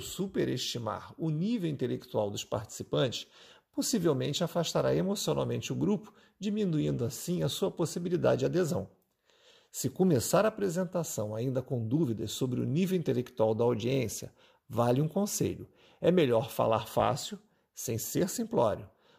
superestimar o nível intelectual dos participantes, possivelmente afastará emocionalmente o grupo, diminuindo assim a sua possibilidade de adesão. Se começar a apresentação ainda com dúvidas sobre o nível intelectual da audiência, vale um conselho: é melhor falar fácil, sem ser simplório,